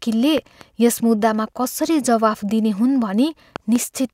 वकिलले यस मुद्दामा कसरी जवाफ दिने हुन् भनी निश्चित